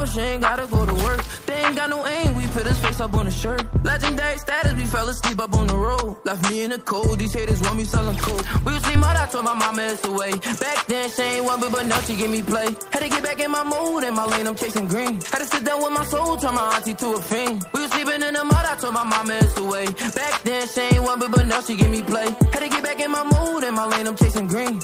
her, up on a shirt. Legendary status, we fell asleep up on the road. Left me in the cold, these haters want me selling coke. We was sleeping mud, I told my mama it's the way. Back then, she ain't want me, but now she give me play. Had to get back in my mood, in my lane, I'm chasing green. Had to sit down with my soul, turn my auntie to a fiend. We was sleeping in the mud, I told my mama it's the way. Back then, she ain't want me, but now she give me play. Had to get back in my mood, in my lane, I'm chasing green.